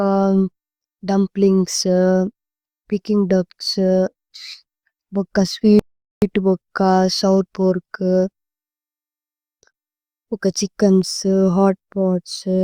Dumplings. Peking ducks, പോക്ക sweet, പോക്ക sour pork. പോക്ക ഛിച്കേന്സ്, ഹോത് പോത്സ്,